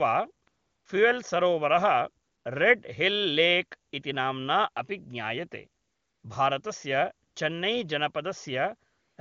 वा पुय़ल्सरोवरः, Red Hill Lake इति नाम्ना अपि ज्ञायते, भारतस्य चेन्नैजनपदस्य